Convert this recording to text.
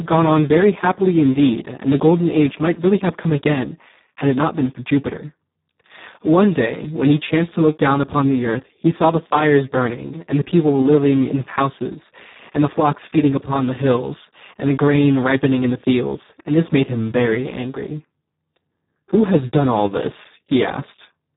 gone on very happily indeed, and the Golden Age might really have come again, had it not been for Jupiter. One day, when he chanced to look down upon the earth, he saw the fires burning, and the people living in houses, and the flocks feeding upon the hills, and the grain ripening in the fields, and this made him very angry. Who has done all this? he asked.